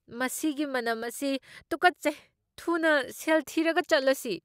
ꯃꯁꯤꯒꯤ ꯃꯅꯝ ꯑꯁꯤ ꯇꯨꯀꯠꯆꯩ꯫ ꯊꯨꯅ ꯁꯦꯜ ꯊꯤꯔꯒ ꯆꯠꯂꯁꯤ꯫